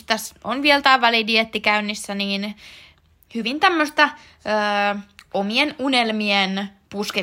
tässä on vielä tämä välidietti käynnissä, niin hyvin tämmöistä öö, omien unelmien puskemista